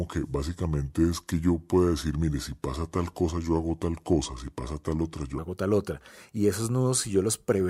que básicamente es que yo pueda decir, mire, si pasa tal cosa, yo hago tal cosa, si pasa tal otra, yo hago tal otra. Y esos nudos, si yo los preveo,